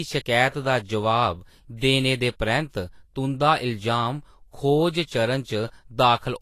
शकैत दा जवाब देने दे परैंत्त, तुंʼदा इल्जाम खोज चरण च दाखल